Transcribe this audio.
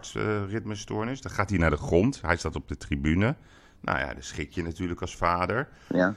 hartritmestoornis. Dan gaat hij naar de grond. Hij staat op de tribune. Nou ja, dan schrik je natuurlijk als vader. Ja.